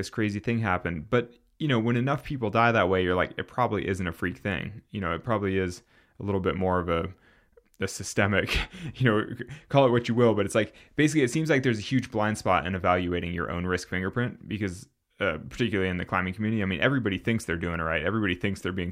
this crazy thing happened." But, you know, when enough people die that way, you're like, it probably isn't a freak thing. You know, it probably is a little bit more of a a systemic, you know, call it what you will, but it's like basically it seems like there's a huge blind spot in evaluating your own risk fingerprint because uh, particularly in the climbing community. I mean, everybody thinks they're doing it right. Everybody thinks they're being